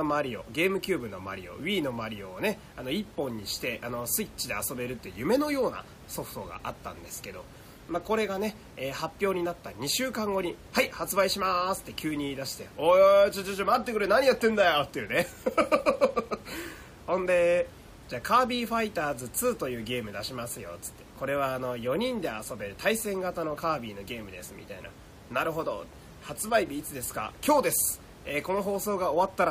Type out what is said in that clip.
マリオ、ゲームキューブのマリオ、Wii のマリオをね、あの、一本にして、あの、スイッチで遊べるって夢のようなソフトがあったんですけど、まあ、これがね、えー、発表になった2週間後に、はい、発売しまーすって急に言い出して、おいおい、ちょちょちょ、待ってくれ、何やってんだよっていうね。ほんで、じゃあ、カービィファイターズ2というゲーム出しますよ、つって。これはあの、4人で遊べる対戦型のカービィのゲームです、みたいな。なるほど。発売日いつですか今日です。えー、この放送が終わった